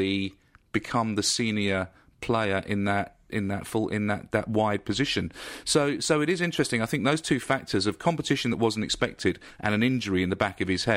become the senior player in that in that full in that that wide position. So so it is interesting. I think those two factors of competition that wasn't expected and an injury in the back of his